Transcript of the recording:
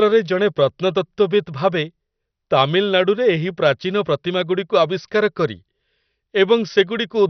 ଜଣେ ପ୍ରତ୍ନତତ୍ତ୍ୱବିତ୍ ଭାବେ, ତାମିଲନାଡ଼ୁରେ ଏହି ପ୍ରାଚୀନ ପ୍ରତିମାଗୁଡ଼ିକୁ ଆବିଷ୍କାର କରି ଏବଂ ସେଗୁଡ଼ିକୁ